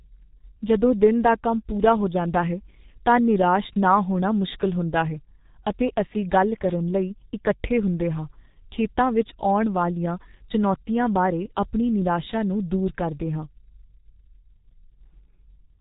ਜਦੋਂ ਦਿਨ ਦਾ ਕੰਮ ਪੂਰਾ ਹੋ ਜਾਂਦਾ ਹੈ ਤਾਂ ਨਿਰਾਸ਼ ਨਾ ਹੋਣਾ ਮੁਸ਼ਕਲ ਹੁੰਦਾ ਹੈ, ਅਤੇ ਅਸੀਂ ਗੱਲ ਕਰਨ ਲਈ ਇਕੱਠੇ ਹੁੰਦੇ ਹਾਂ, ਖੇਤਾਂ ਵਿੱਚ ਆਉਣ ਵਾਲੀਆਂ ਚੁਣੌਤੀਆਂ ਬਾਰੇ ਆਪਣੀ ਨਿਰਾਸ਼ਾ ਨੂੰ ਦੂਰ ਕਰਦੇ ਹਾਂ।